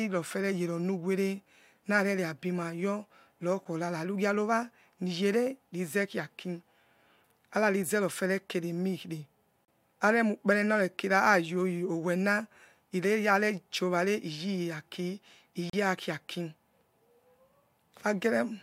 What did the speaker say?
marofiere yere onuwe re nare riabomayo rokhora rari ugie arowonimajere izekhia aki ararize rofiere keremire aremoi ukpere nayeh owena riyare chiowa re iyiaki irkhiaki agereh